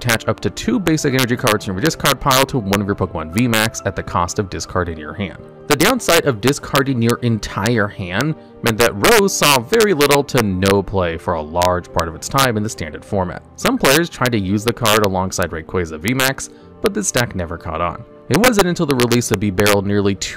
attach up to two basic energy cards from your discard pile to one of your Pokemon VMAX at the cost of discard in your hand. The downside of discarding your entire hand meant that Rose saw very little to no play for a large part of its time in the standard format. Some players tried to use the card alongside Rayquaza VMAX, but this deck never caught on. It wasn't until the release of Bibarel nearly two